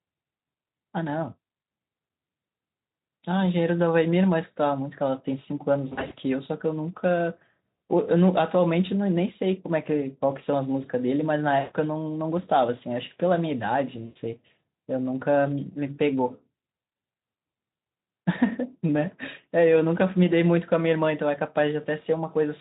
Ah, não. Ah, Engenheiros do Havaí, minha irmã escutava muito, que ela tem cinco anos mais que eu, só que eu nunca O- Eu não, atualmente eu não, nem sei como é que, qual que são as músicas dele, mas na época eu não, não gostava, assim. Acho que pela minha idade, não sei. Eu nunca me me pegou, né? É, eu nunca me dei muito com a minha irmã, então é capaz de até ser uma coisa